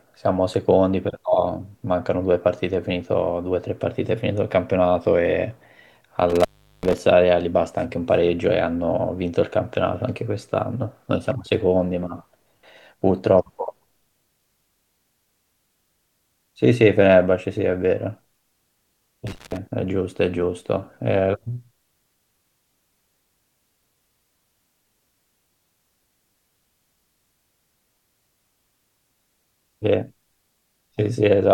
Siamo secondi, però mancano due partite, è finito, due o tre partite, è finito il campionato e alla avversaria gli basta anche un pareggio e hanno vinto il campionato anche quest'anno. Noi siamo secondi, ma purtroppo... Sì, sì, Fenerbahce, sì, è vero. Sì, è giusto, è giusto. Eh, sì. Sì, sì, esatto,